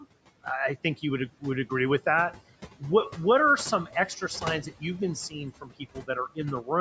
I think you would would agree with that. What what are some extra signs that you've been seeing from people that are in the